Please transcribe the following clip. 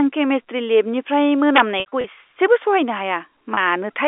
आं केमिस्ट्रि लेबनिफ्राय मोनामनायखौ इसेबो सहायनो हाया! मानोथाय!